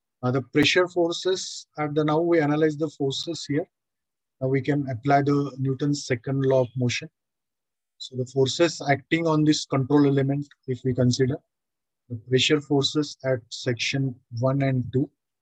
uh, the pressure forces, at the now we analyze the forces here. Now we can apply the Newton's second law of motion. So the forces acting on this control element, if we consider the pressure forces at section 1 and 2,